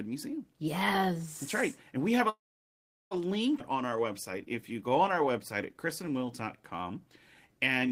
Museum. Yes. That's right. And we have a link on our website. If you go on our website at chrisandwill.com and